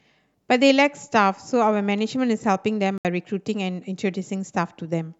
but they lack staff so our management is helping them by recruiting and introducing staff to them